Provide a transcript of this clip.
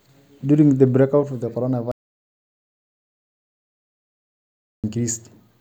Etoponayioki lmshaarani loo lkitarini o le